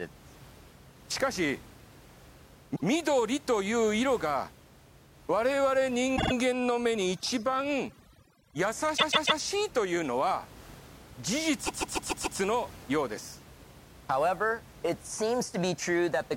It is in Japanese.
しかし、緑という色が我々人間の目に一番優しいというのは事実のようです。However, it seems to be true that the